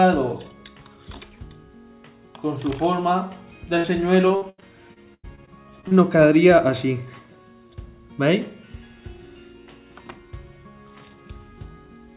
dejado con su forma del señuelo, nos quedaría así. ¿Veis?